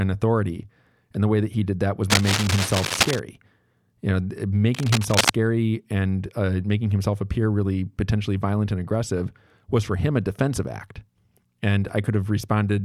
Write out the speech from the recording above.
and authority. And the way that he did that was by making himself scary. You know, making himself scary and uh, making himself appear really potentially violent and aggressive was for him a defensive act. And I could have responded